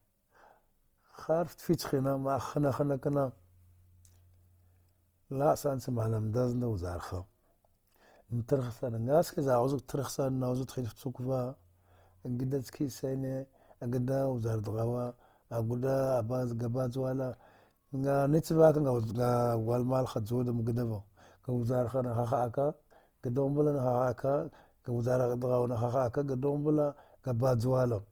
har fte fici hana, laba ca mana nda azida vjarah, ne tragha than, a ski zidhu zida cha tra nawa azi wuda tihi da tuckava, gada nickene sana, gada vjaradegwa, a gada ga bajawala, a niche vka a gwal malhava juwa da gadava, ka vjarah na hakaka, dugh bala hahaka, vjara deghwa, ga dugha bala ga bajawala